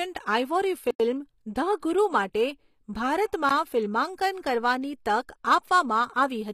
Ivory film 'the Guru' માટે ભારતમાં ફિલ્માંકન કરવાની તક આપવામાં આવી